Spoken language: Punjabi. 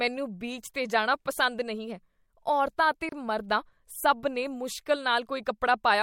ਮੈਨੂੰ ਬੀਚ 'ਤੇ ਜਾਣਾ ਪਸੰਦ ਨਹੀਂ ਹੈ। ਔਰਤਾਂ ਅਤੇ ਮਰਦਾਂ ਸਭ ਨੇ ਮੁਸ਼ਕਿਲ ਨਾਲ ਕੋਈ ਕੱਪੜਿਆ ਪਾਇਆ